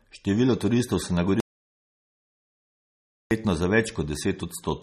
Število turistov se na Goriškem letno za več kot deset odstotkov.